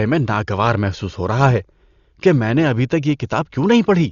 میں ناگوار محسوس ہو رہا ہے کہ میں نے ابھی تک یہ کتاب کیوں نہیں پڑھی۔